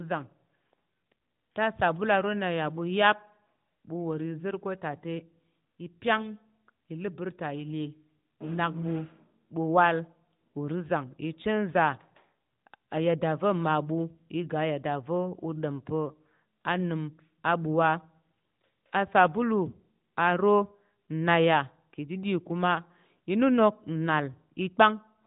ta sat ɓu aro na ya ɓu lap ɓu war izər ka̱ ta te i pa̱ ile aɓor ta ile i nak ɓu buwai uri zəng ichangzer a ya da va mi ɓa i ga aya nda vea̱ u ɗom pa̱ a nəm a ɓu—a asabulu aro nza̱ ya ka̱ɗiɗi kuma inənok nnal i pang